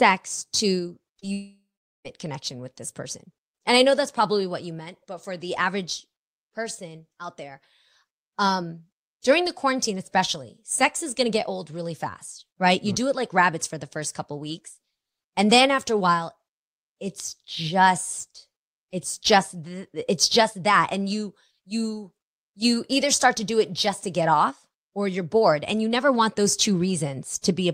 sex to do you intimate connection with this person? And I know that's probably what you meant, but for the average person out there, um, during the quarantine, especially, sex is going to get old really fast, right? You mm. do it like rabbits for the first couple weeks. And then after a while, it's just it's just th- it's just that and you you you either start to do it just to get off or you're bored and you never want those two reasons to be a